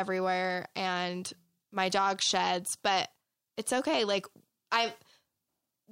everywhere and my dog sheds, but it's okay. Like, I,